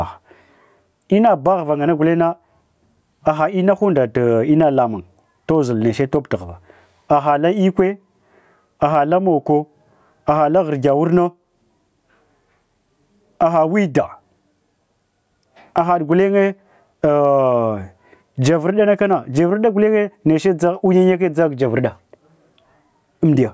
inna baghuva nganna gulenna aha inahunda ina lamung tozul neche tobtu ghuva aha ikwo ahadla moko ahala hurgya warna aha widda ahad gulenye javur dana kana javurda gulenye uyayeke dzaghatu javurda.